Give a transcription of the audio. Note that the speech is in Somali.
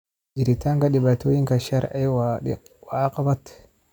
Jiritaanka dhibaatooyinka sharci waa caqabad.